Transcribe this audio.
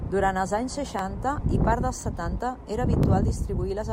Durant els anys seixanta i part dels setanta era habitual distribuir les